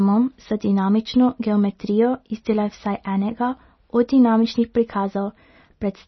za dinamično geometrijo izdelaj vsaj enega od dinamičnih prikazov,